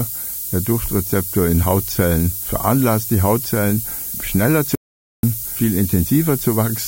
Der Duftrezeptor in Hautzellen veranlasst die Hautzellen schneller zu viel intensiver zu wachsen